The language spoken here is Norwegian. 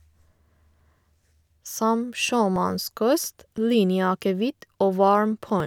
Som sjømannskost, linjeakevitt og varm punsj.